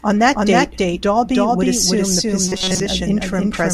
On that date Dalbey would assume the position of Interim